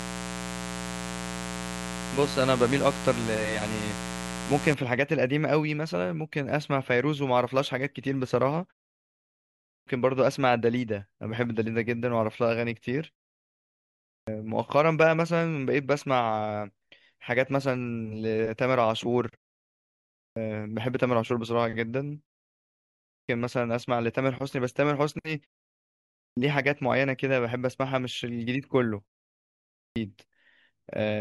بص انا بميل اكتر ل يعني ممكن في الحاجات القديمه قوي مثلا ممكن اسمع فيروز وما اعرفلهاش حاجات كتير بصراحه ممكن برضو اسمع داليدا انا بحب داليدا جدا واعرف لها اغاني كتير مؤخرا بقى مثلا بقيت بسمع حاجات مثلا لتامر عاشور أه بحب تامر عاشور بصراحة جدا مثلا أسمع لتامر حسني بس تامر حسني ليه حاجات معينة كده بحب أسمعها مش الجديد كله الجديد اه